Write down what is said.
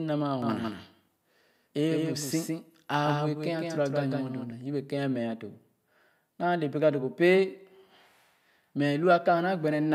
mna maa wena é bu si ãã nyɔɔ kèn a tura ga ɔɔ doo ne yebe kèn a meah doo naa le begah doo péé mɛ é lua kaana gbene